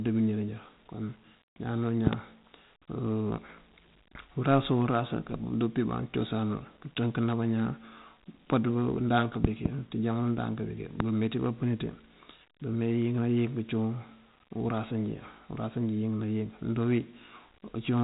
abadominir njá. Kon ñaan o ñaan, urasa o rasa aka pëdupíban cosan nël pënţënkëna bañaan. Umpaţ ndank bíki ţí jamano ndank bënki bumeeţi nampëni ţí. Bumee nayink nayink cíwun urase njí urase njí yink yink cíwun uwarasá injí nëdoo wí cíwun